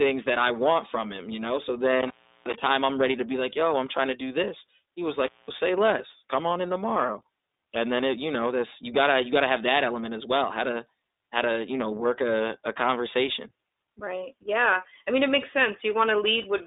things that I want from him, you know? So then time I'm ready to be like, yo, I'm trying to do this, he was like, say less, come on in tomorrow. And then it, you know, this, you gotta, you gotta have that element as well. How to, how to, you know, work a, a conversation. Right. Yeah. I mean, it makes sense. You want to lead with